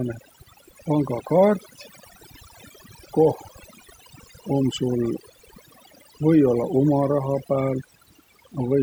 sääne pangakaart, koh um sul või-ollaq uma raha pääl, a või